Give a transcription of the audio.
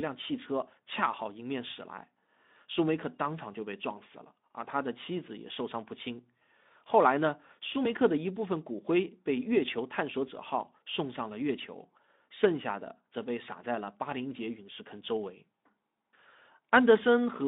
辆汽车恰好迎面驶来，舒梅克当场就被撞死了，而他的妻子也受伤不轻。后来呢，舒梅克的一部分骨灰被月球探索者号送上了月球，剩下的则被撒在了巴林杰陨石坑周围。安德森